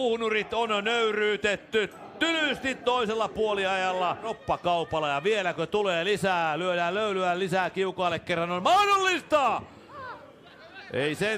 Kuhnurit on nöyryytetty tylysti toisella puoliajalla roppakaupalla ja vieläkö tulee lisää, lyödään löylyä lisää kiukaalle kerran on mahdollista! Ei